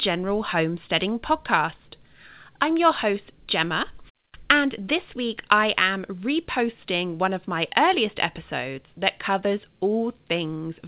general homesteading podcast. I'm your host, Gemma, and this week I am reposting one of my earliest episodes that covers all things